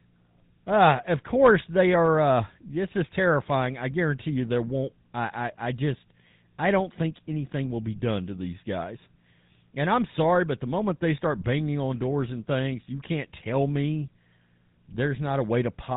Uh, of course, they are. Uh, this is terrifying. I guarantee you, there won't. I, I, I just, I don't think anything will be done to these guys. And I'm sorry, but the moment they start banging on doors and things, you can't tell me there's not a way to pop